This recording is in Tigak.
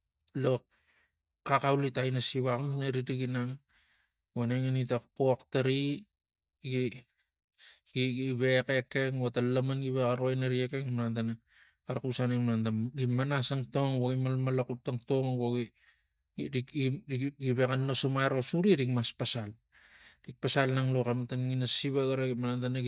lo xaxaulitai ina siva axamas nari rik inang vonengini ta pox tari gi- gi- gi ves ekeng vo ta laman gi vexa ro inari ekeng malan tana xara xus aneng malan tana gi manas tangtong vo gi malaxup tangtong vo gi- gi rik- rik gi vexa nosom avo suri rik mas pasal rik pasal inang lo xematan ngina siva gava gi malan tana gi